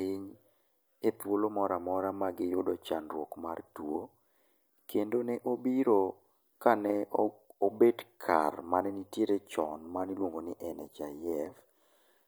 e thuolo moro amora magi yudo chandruok mar tuo, kendo ne obiro kane obet kar mane nitiere chon mani luongo ni NHIF